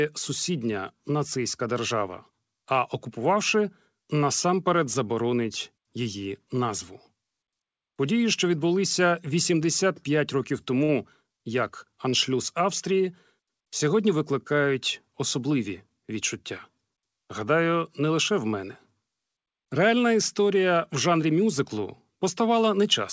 сусідня нацистська держава, а окупувавши, насамперед заборонить її назву. Події, що відбулися 85 років тому як аншлюз Австрії, сьогодні викликають особливі відчуття. Гадаю, не лише в мене. Реальна історія в жанрі мюзиклу поставала нечасто,